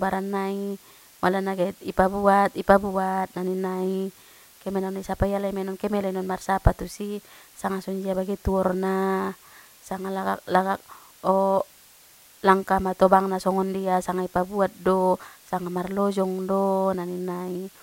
obaran nai, mala na get i pabuat, i pabuat na ninna i, kemaninon i sapai alai meninon ke malai non mar sapa tu si, sanga songonjia bagen tuorna, sanga laga- lagak langka matobang na songondia sanga i pabuat do, sanga marlojong do, na ninna i,